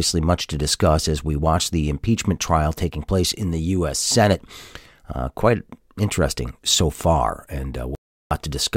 much to discuss as we watch the impeachment trial taking place in the U.S. Senate. Uh, quite interesting so far, and uh, we'll lot to discuss